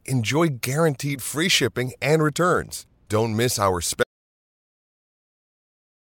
enjoy guaranteed free shipping and returns. Don't miss our special